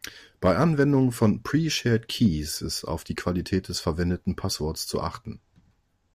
Bei Anwendung von "Pre-Shared-Keys" ist auf die Qualität des verwendeten Passworts zu achten.